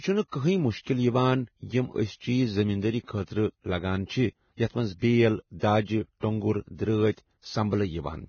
چھُنہٕ کٕہٲنۍ مُشکلات یِوان یِم اسہِ چیٖز زمیٖندٲری خٲطرٕ لگان چھِ یتھ منٛز بیل، داجہِ۔ ٹۄنٛگر، درٛٲتۍ، سمبلہٕ یِوان